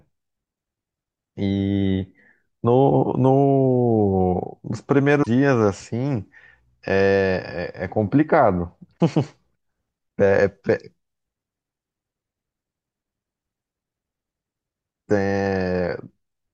e no, no, nos primeiros dias, assim, é, é é complicado. É, é, é,